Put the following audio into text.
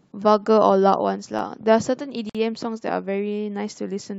vulgar or loud ones lah there are certain E_D_M songs that are very nice to listen